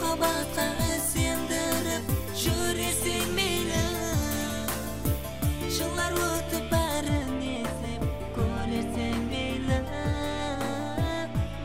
махаббатқа сендіріп жүресің мейлі жылдар өтіп бәрін есіп көрерсің мейлі